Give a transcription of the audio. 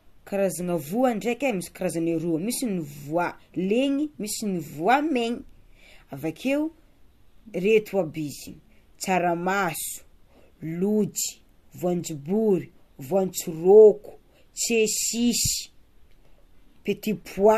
Karazagna voa ndraiky e misy karazany aroa: misy voa legny, misy ny voa megny, avakeo reto aby izy: tsaramaso, lojy, voanjobory, voantsirôko, tsiasisa, petit poa.